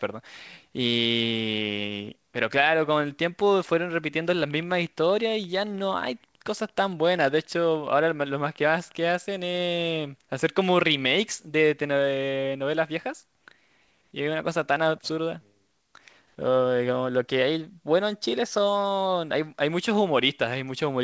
perdón. Y... Pero claro, con el tiempo fueron repitiendo las mismas historias y ya no hay cosas tan buenas. De hecho, ahora lo lo más que, has- que hacen es hacer como remakes de, teno- de novelas viejas. Y es una cosa tan absurda. Ay, como lo que hay bueno en Chile son... Hay, hay muchos humoristas, hay muchos